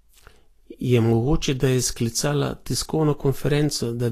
Je mogoče, da je sklicala tiskovno konferenco, da